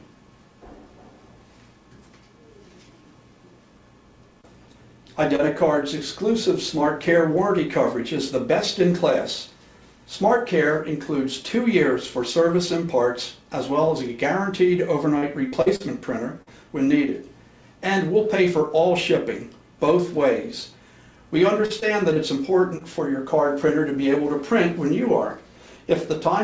Identicard's exclusive Smart Care warranty coverage is the best in class. Smart Care includes two years for service and parts as well as a guaranteed overnight replacement printer when needed. And we'll pay for all shipping, both ways. We understand that it's important for your card printer to be able to print when you are. If the time